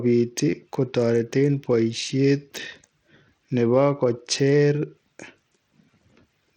ii kotareteen boisheet ii nebo kocheer